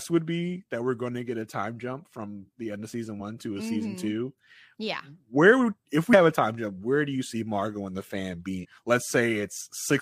would be that we're going to get a time jump from the end of season 1 to a mm-hmm. season 2. Yeah. Where would if have a time jump, where do you see Margot and the fan being? Let's say it's 6